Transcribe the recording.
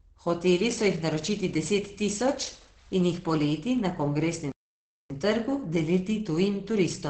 Hoteli so jih naročiti deset tisoč in jih poleti na Kongresnem trgu deliti tujim turistom.